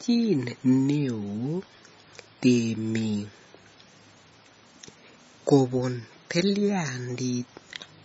neoo temik kobun tiliandit